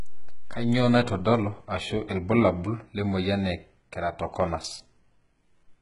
kanyio naitodulu ashu ilbulabul lemoyian e keratoconus?